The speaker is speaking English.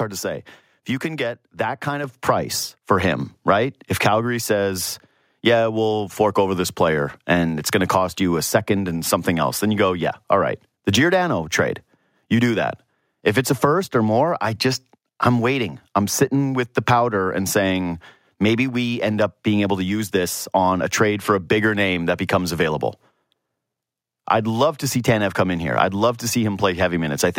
hard to say. If you can get that kind of price for him, right? If Calgary says, yeah, we'll fork over this player and it's going to cost you a second and something else, then you go, yeah, all right. The Giordano trade, you do that. If it's a first or more, I just, I'm waiting. I'm sitting with the powder and saying, maybe we end up being able to use this on a trade for a bigger name that becomes available. I'd love to see Tanev come in here. I'd love to see him play heavy minutes. I